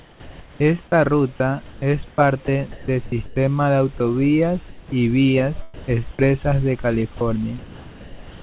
Esta ruta es parte de Sistema de Autovías y Vías Expresas de California.